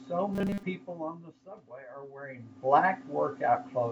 So many people on the subway are wearing black workout clothes.